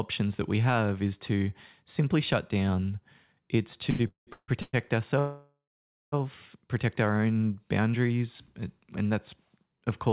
options that we have is to simply shut down. It's to protect ourselves, protect our own boundaries. And that's, of